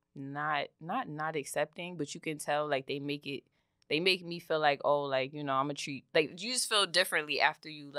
not not not accepting, but you can tell like they make it they make me feel like oh like you know I'm a treat like you just feel differently after you